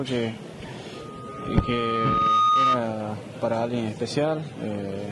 que, y que era para alguien especial, eh,